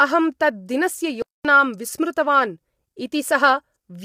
अहं तद्दिनस्य योजनां विस्मृतवान् इति सः